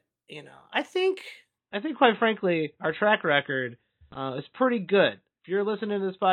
you know I think I think, quite frankly, our track record uh, is pretty good. If you're listening to this